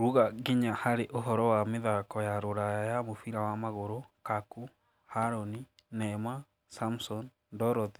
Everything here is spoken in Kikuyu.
Ruga nginya harĩ ũhoro wa mĩthako ya Rũraya ya mũbira wa magũrũ Kaku, Haroni, Neema, samson, Dorothi,